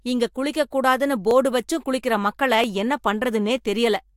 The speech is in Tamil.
இங்க குளிக்கக் கூடாதுன்னு போடு வச்சும் குளிக்கிற மக்கள என்னப் பண்றதுன்னே தெரியல.